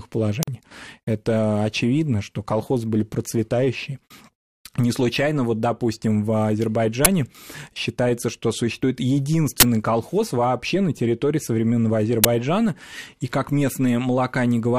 положений. Это очевидно, что колхозы были процветающие, не случайно, вот, допустим, в Азербайджане считается, что существует единственный колхоз вообще на территории современного Азербайджана, и, как местные молока не